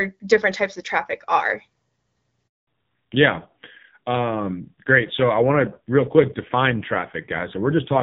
our different types of traffic are yeah um, great. So I want to real quick define traffic, guys. So we're just talking